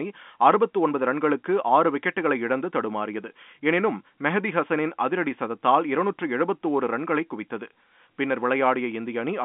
அணி அறுபத்து ஒன்பது ரன்களுக்கு ஆறு விக்கெட்டுகளை இழந்து தடுமாறியது எனினும் மெஹதி ஹசனின் அதிரடி சதத்தால் இருநூற்று எழுபத்து ஒரு ரன்களை குவித்தது பின்னர் விளையாடிய இந்திய அணி